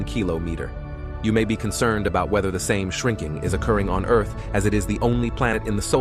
kilometer. You may be concerned about whether the same shrinking is occurring on Earth as it is the only planet in the solar